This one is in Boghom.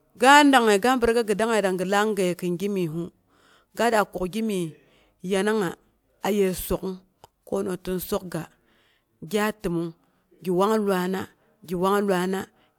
ga dangngei ga bi riga gi langame kin gimyesu ga da kuk gimyes yanangnga aye sok'ung kona tin sokga, gyaa təmong gi wang laaana gi wang luana,